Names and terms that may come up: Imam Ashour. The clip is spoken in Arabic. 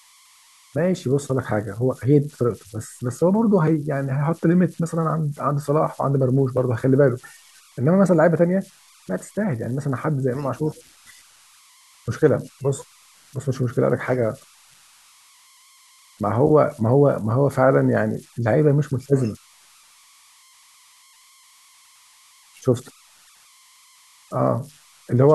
ماشي بص اقول لك حاجه هو هي دي طريقته بس بس هو برضه هي يعني هيحط ليميت مثلا عند عند صلاح وعند مرموش برضه هيخلي باله انما مثلا لعيبه تانيه لا تستاهل يعني مثلا حد زي امام عاشور مشكله بص بص مش مشكله اقول لك حاجه ما هو ما هو ما هو فعلا يعني اللعيبه مش ملتزمه شفت اه اللي